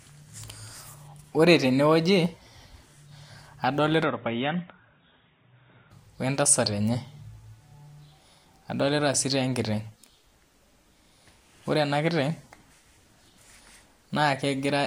Ore tenewueji adolita orpayian ontasat enye adolita sii tee enkiteng' ore ena kiteng' naa kegirai